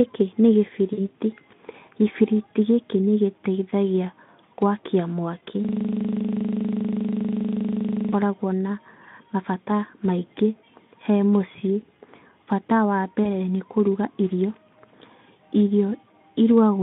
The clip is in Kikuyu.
gĩkĩ nĩ kĩbiriti. Gĩbiriti gĩkĩ nĩ gĩteithagia gwakia mwaki. ũkoragwo na mabata maingĩ he mũciĩ. Bata wa mbere nĩ kũruga irio. Irio irugagwo